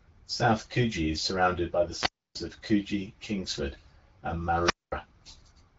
South Coogee is surrounded by the of Coogee, Kingsford and Maroubra.